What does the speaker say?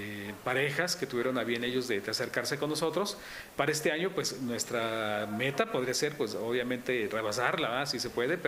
eh, parejas que tuvieron a bien ellos de, acercarse con nosotros. Para este año, pues nuestra meta podría ser, pues obviamente, rebasarla, si se puede,